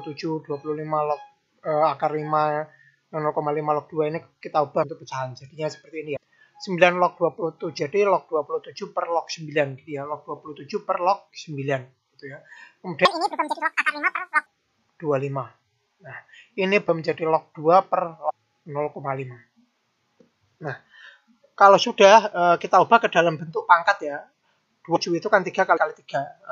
27, 25 log uh, akar 5 0,5 log 2 ini kita ubah bentuk pecahan. Jadinya seperti ini 9 log 27 menjadi log 27 per log 9 gitu ya. Log 27 per log 9 gitu ya. Kemudian ini berubah menjadi log akar 5 per log 25. Nah, ini berubah menjadi log 2 per log 0,5. Nah, kalau sudah eh, kita ubah ke dalam bentuk pangkat ya. 27 itu kan 3 kali kali 3.